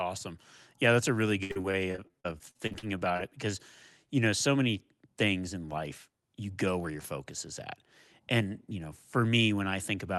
awesome. Yeah, that's a really good way of, of thinking about it because, you know, so many things in life, you go where your focus is at. And, you know, for me, when I think about